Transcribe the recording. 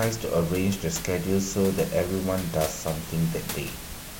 tries to arrange to schedules so that everyone does something that day